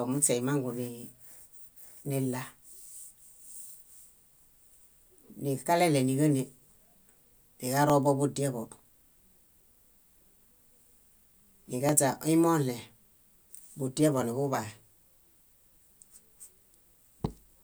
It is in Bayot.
muśe imangu nilla, keleɭe níġane niġaro boḃudieḃo. Niġaźa iimoɭẽ budieḃo nuḃuḃaa